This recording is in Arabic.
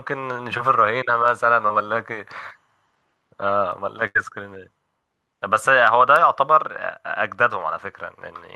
ممكن نشوف الرهينه مثلا وملاك اه ملاك سكرين بس هو ده يعتبر اجدادهم على فكره لان